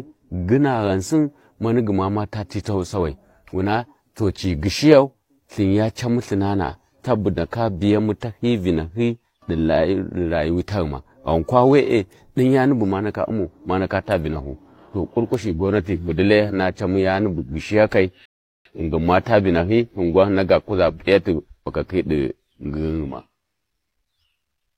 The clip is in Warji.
ghura ghansin man gma ma ta ti tah ti sawai wuna to ci gyishiyau lthin ya comu lthinawa tabu ndaka bigamu tahiyi vinahi di liyi di ruyuwi taghuma ghankwa wee diu yani bu ma ndaka umau ma ndaka ta vinahu to kurkushi gwamnati to kudile hina camu yani bu ghishiyakai ghigin ma ta vinahi hingwa hina ga kuʒa p’iyati fakakhi di di lthin guma.